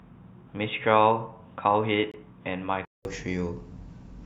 Mistral Cowhead and Michael Trio